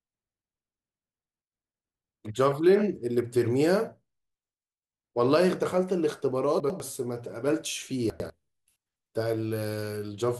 الجافلين اللي بترميها والله دخلت الاختبارات بس ما اتقبلتش فيه يعني بتاع ال- الجافلين